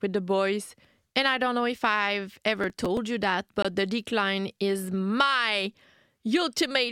with the boys. And I don't know if I've ever told you that, but The Decline is my ultimate